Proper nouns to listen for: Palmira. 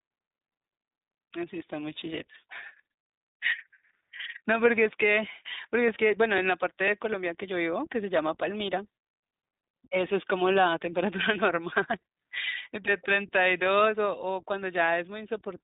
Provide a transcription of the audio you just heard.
Así está muy chilletas. No, porque es que, porque es que, bueno, en la parte de Colombia que yo vivo, que se llama Palmira, esa es como la temperatura normal. De 32 o, o cuando ya es muy insoportable,